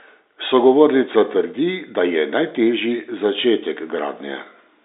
Sogovornica trdi, da je najtežji začetek gradnje.